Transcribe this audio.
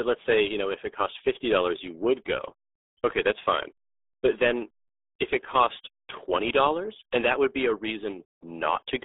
let's say you know if it cost $50 you would go okay that's fine but then if it cost $20 and that would be a reason not to